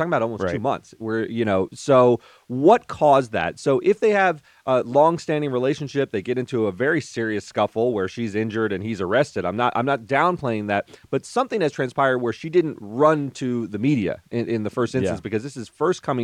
talking about almost right. two months. Where you know, so what caused that? So if they have a long-standing relationship, they get into a very serious scuffle where she's injured and he's arrested. I'm not I'm not downplaying that, but something has transpired where she didn't run to the media in, in the first instance yeah. because this is first coming